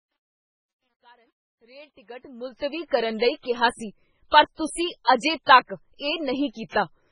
ਮਹੱਤਵਪੂਰਨ ਮੀਟਿੰਗ ਕਾਰਨ rail ticket ਮੁਲਤਵੀ ਕਰਨ ਲਈ ਕਿਹਾ ਸੀ ਪਰ ਤੁਸੀਂ ਅਜੇ ਤੱਕ ਇਹ ਨਹੀਂ ਕੀਤਾ,